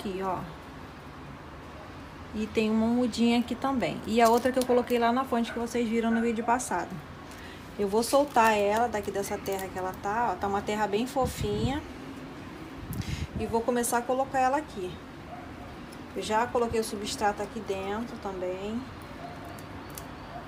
aqui, ó. E tem uma mudinha aqui também. E a outra que eu coloquei lá na fonte que vocês viram no vídeo passado. Eu vou soltar ela daqui dessa terra que ela tá, ó, tá uma terra bem fofinha. E vou começar a colocar ela aqui. Eu já coloquei o substrato aqui dentro também.